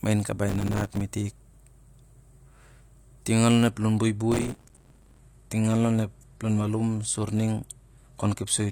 ma in kai bar na rat metik ting on eo lon bui ting oneo lon malum sur ning kon kepsoi